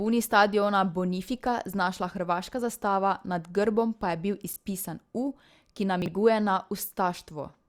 tribuni stadiona Bonifika znašla hrvaška zastava, nad grbom pa je bil izpisan U, ki namiguje na ustaštvo.